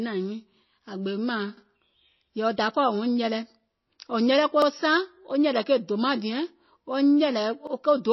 nȧìŋ wiiŋ, yɛ̀ì wo dafɛ̀ɛ̀ɔ huŋ nyɛlȧ,